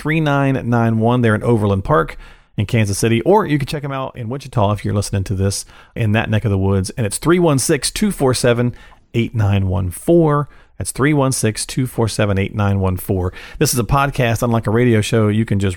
3991. They're in Overland Park in Kansas City, or you can check them out in Wichita if you're listening to this in that neck of the woods. And it's 316 247 8914. That's 316 247 8914. This is a podcast, unlike a radio show. You can just